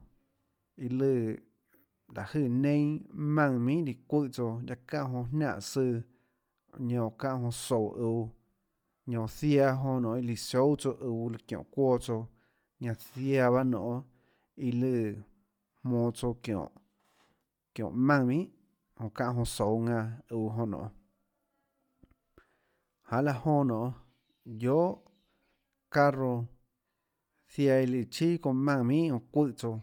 iã lùã láå jøè nienâ jmaùnã minhà líã çuùhã tsouã guiaâ çáhã jonã jnianè søã ñanã oã çáhã jonã soúå uå ñanã uã ziaã jonã nionê iã lùã sioúâ tsouã uå çióhå çuoã tsouã ñanã ziaã paâ nionê iã lùã jmonå tsouã çióhå çióhå jmaùnã minhà jonã çáhã jonã souå ðanã uå jonã nonê jahê laã jonã nionê guiohà carro ziaã iã lùã chíà çounã jmaùnã minhà çuùhã tsouã.